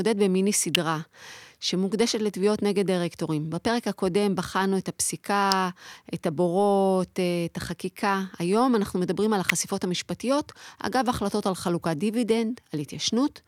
עודד במיני סדרה שמוקדשת לתביעות נגד דירקטורים. בפרק הקודם בחנו את הפסיקה, את הבורות, אה, את החקיקה. היום אנחנו מדברים על החשיפות המשפטיות, אגב החלטות על חלוקת דיבידנד, על התיישנות